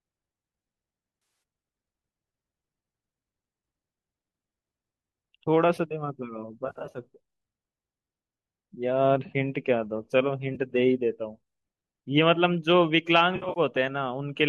थोड़ा सा दिमाग लगाओ बता सकते हो। यार हिंट क्या दो चलो हिंट दे ही देता हूँ ये मतलब जो विकलांग लोग होते हैं ना उनके